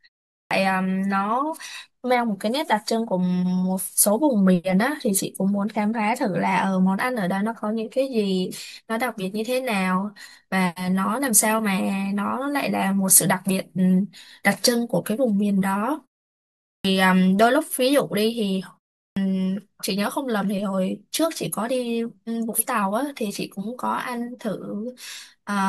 tại à, nó mang một cái nét đặc trưng của một số vùng miền á thì chị cũng muốn khám phá thử là ở món ăn ở đó nó có những cái gì nó đặc biệt như thế nào và nó làm sao mà nó lại là một sự đặc biệt ừ, đặc trưng của cái vùng miền đó thì um, đôi lúc ví dụ đi thì chị nhớ không lầm thì hồi trước chị có đi um, Vũng Tàu á thì chị cũng có ăn thử ờ,